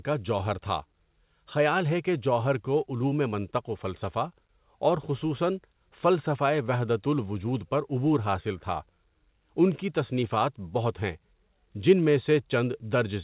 کا جوہر تھا، خیال ہے کہ جوہر کو علومِ منطق و فلسفہ اور خصوصاً فلسفۂ وَحْدَۃُ الْوُجُود پر عبور حاصل تھا۔ ان کی تصنیفات بہت ہیں، جن میں سے چند درج